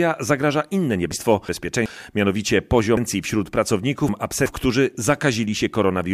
zagraża inne niebezpieczeństwo, mianowicie poziom absencji wśród pracowników, którzy zakazili się koronawirusem.